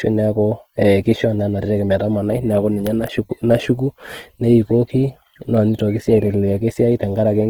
neeku kisho naa enateke metamanai neeku ninye nashuku, neikoki naa nitoki aiteleliaki esiai tenkaraki